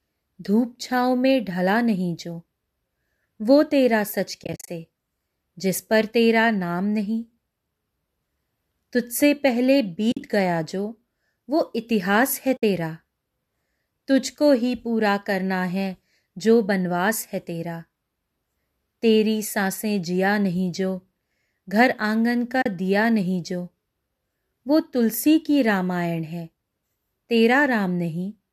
धूप छाँव में ढला नहीं जो वो तेरा सच कैसे जिस पर तेरा नाम नहीं तुझसे पहले बीत गया जो वो इतिहास है तेरा तुझको ही पूरा करना है जो बनवास है तेरा तेरी सांसें जिया नहीं जो घर आंगन का दिया नहीं जो वो तुलसी की रामायण है तेरा राम नहीं